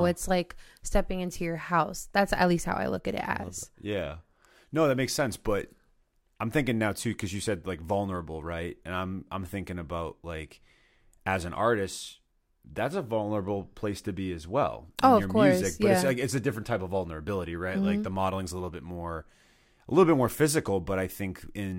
huh. it's like stepping into your house that's at least how i look at it as yeah no that makes sense but I'm thinking now too because you said like vulnerable, right? And I'm I'm thinking about like as an artist, that's a vulnerable place to be as well. In oh, your of course. Music, but yeah. it's like it's a different type of vulnerability, right? Mm-hmm. Like the modeling's a little bit more, a little bit more physical. But I think in